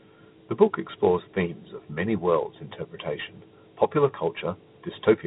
The book explores themes of Many-worlds interpretation, Popular culture, Dystopia